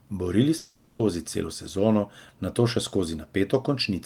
Borili skozi celo sezono, nato še skozi napeto končnico.